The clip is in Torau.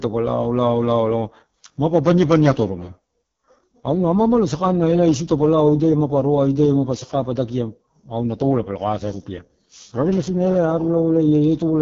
salaia, mapa bani abani atorola. Anua ama amalo sakana isiu taupa lao, ma idaiai mapa roai, idaiai mapa saka pa dakia, auna topola ma pakalo, asarupea, raremai sodina elae aarulalaloe ia topola